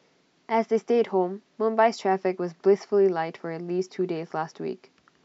as they stayed home Mumbai's traffic was blissfully light for at least two days last week